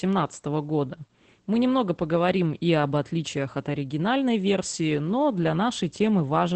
года. Мы немного поговорим и об отличиях от оригинальной версии, но для нашей темы важен